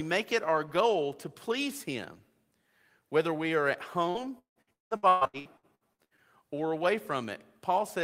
make it our goal to please Him, whether we are at home, in the body, or away from it. Paul says